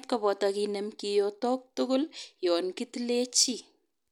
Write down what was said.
kopotoo kineem kiyotok tugul yoon kitilee chii.